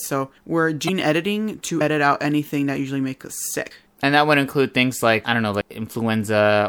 So we're gene editing to edit out anything that usually makes us sick. And that would include things like, I don't know, like influenza